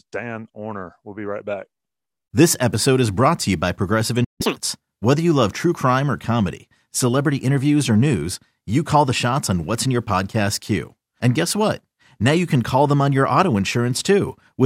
Dan Orner. We'll be right back. This episode is brought to you by Progressive Insurance. Whether you love true crime or comedy, celebrity interviews or news, you call the shots on what's in your podcast queue. And guess what? Now you can call them on your auto insurance too with